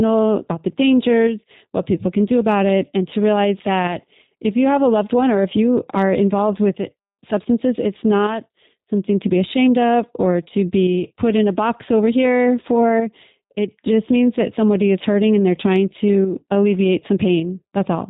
fentanyl, about the dangers, what people can do about it, and to realize that if you have a loved one or if you are involved with it, substances, it's not something to be ashamed of or to be put in a box over here for. It just means that somebody is hurting and they're trying to alleviate some pain. That's all.